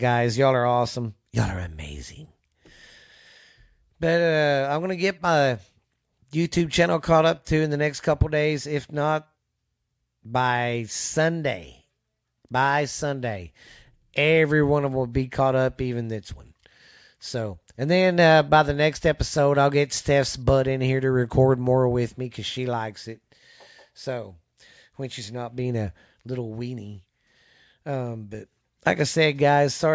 guys, y'all are awesome. Y'all are amazing. But uh, I'm gonna get my YouTube channel caught up to in the next couple days, if not by Sunday. By Sunday, every one of them will be caught up, even this one. So, and then uh, by the next episode, I'll get Steph's butt in here to record more with me because she likes it. So, when she's not being a little weenie, um, but like I said, guys, sorry